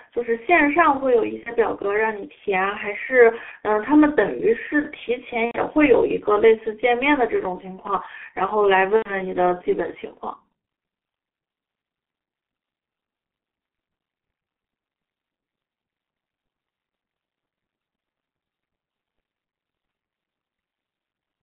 就是线上会有一些表格让你填啊，还是嗯他们等于是提前会有一个类似见面的这种情况，然后来问问你的基本情况。